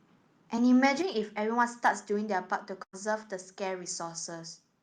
and imagine if everyone starts doing their part to conserve the scare resources